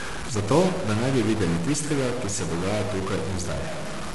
Zato, da ne bi videli tistega, ki se dogaja tukaj in zdaj.